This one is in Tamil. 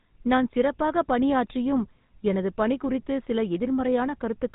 நான் சிறப்பாகப் பணி ஆற்றியும், எனது பணி குறித்து சில எதிர்மறையான கருத்துக்களைப்